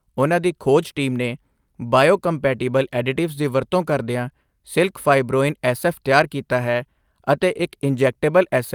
ਉਨ੍ਹਾਂ ਦੀ ਖੋਜ ਟੀਮ ਨੇ ਬਾਇਓਕੰਪੈਟੀਬਲ ਐਡਿਟਿਵਜ਼ ਦੀ ਵਰਤੋਂ ਕਰਦਿਆਂ ਸਿਲਕ ਫਾਈਬ੍ਰੋਇਨ ਐੱਸਐੱਫ਼ ਤਿਆਰ ਕੀਤਾ ਹੈ ਅਤੇ ਇੱਕ ਇੰਜੈਕਟੇਬਲ ਐੱਸਐੱਫ਼,